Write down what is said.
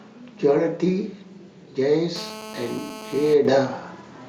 Jolette Jayce and Jaeda